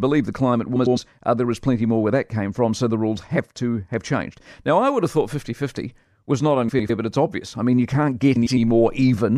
believe the climate warmers, uh, there is plenty more where that came from. So the rules have to have changed. Now, I would have thought 50 50 was not only fair, but it's obvious. I mean, you can't get any more even